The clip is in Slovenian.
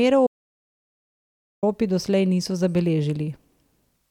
Primerov Evropi doslej niso zabeležili.